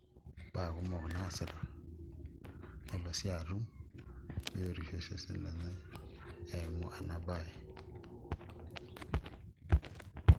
imbaa kumok naasita nelo sii atum biotisho osesen lenye eimu ena baye.